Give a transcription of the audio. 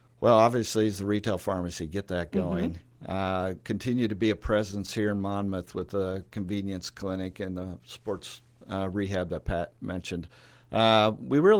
Well, obviously, as the retail pharmacy, get that mm-hmm. going. Mm-hmm. Uh, continue to be a presence here in Monmouth with the convenience clinic and the sports uh, rehab that Pat mentioned. Uh, we really